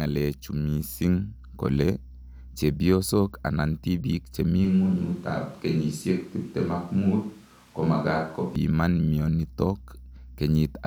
ngalek chu mising kole chwpiosok anan tibik che mi nguny ap kenyishek tiptim ak mut ko magat kopiman mionitok kenyit